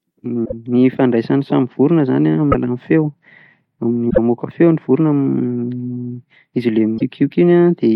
Ny hifandraisan'ny samy vorona izany an amin'ny alalan'ny feo. Mamoaka feo ny vorona, izy ilay mikiokioka iny an dia